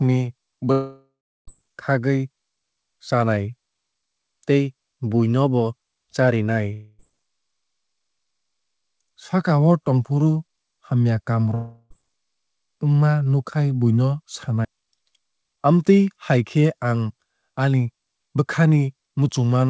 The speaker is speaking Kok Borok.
ni khagwui chanai tei buino bo charwnai. Sakao tongfru hamya kaam wngma nuk khai buino sanai. Amtwui hai khe ang ani bwkhani muchungma